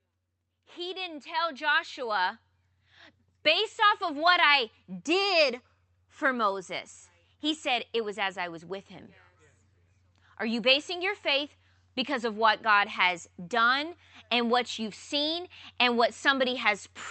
Yes. He didn't tell Joshua, based off of what I did for Moses. He said, It was as I was with him. Are you basing your faith because of what God has done and what you've seen and what somebody has